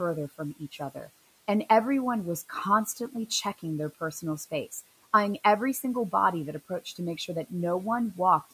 further from each other, and everyone was constantly checking their personal space, eyeing every single body that approached to make sure that no one walked